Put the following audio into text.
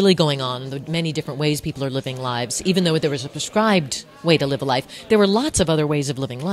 really going on, the many different ways people are living lives. Even though there was a prescribed way to live a life, there were lots of other ways of living